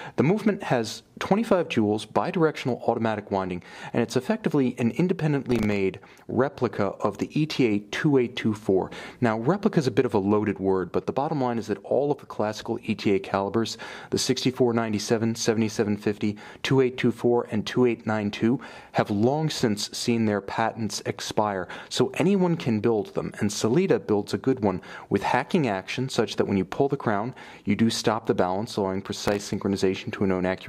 The movement has 25 jewels bidirectional automatic winding, and it's effectively an independently made replica of the ETA 2824. Now, replica is a bit of a loaded word, but the bottom line is that all of the classical ETA calibers, the 6497, 7750, 2824, and 2892, have long since seen their patents expire, so anyone can build them. And and Sellita builds a good one with hacking action such that when you pull the crown, you do stop the balance, allowing precise synchronization to a known accurate